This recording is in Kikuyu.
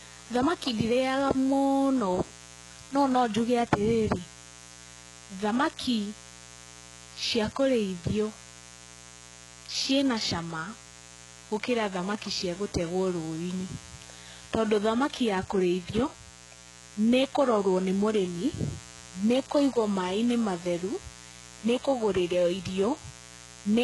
Thamaki ndirĩyaga mũno no no njuge atĩrĩrĩ thamaki cia kũrĩithio ciĩna cama gũkĩra thamaki cia gũtegwo rũĩ-inĩ. Tondũ thamaki ya kũrĩithio nĩĩkũrorwo nĩ mũrĩmi, nĩkũigwo maaĩ-inĩ matheru nĩkũgũrĩrwo irio